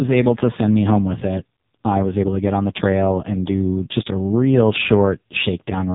was able to send me home with it. I was able to get on the trail and do just a real short shakedown